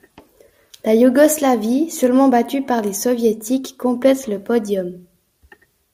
La Yougoslavie, seulement battue par les Soviétiques complète le podium.